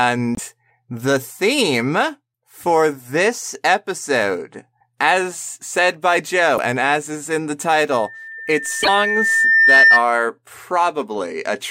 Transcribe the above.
and the theme for this episode. As said by Joe, and as is in the title, it's songs that are probably a